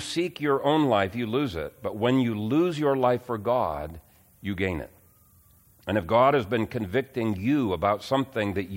seek your own life, you lose it, but when you lose your life for God, you gain it. And if God has been convicting you about something that